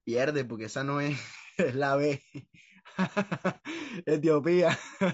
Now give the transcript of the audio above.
Pierde porque esa no es, es la B. Etiopía.